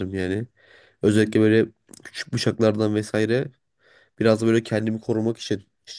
yani. Özellikle böyle küçük bıçaklardan vesaire biraz da böyle kendimi korumak için işte